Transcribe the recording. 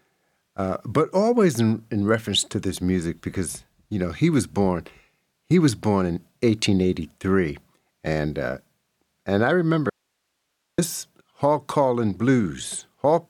uh, but always in, in reference to this music because, you know, he was born. He was born in 1883, and uh, and I remember this Hog Callin' Blues, Hog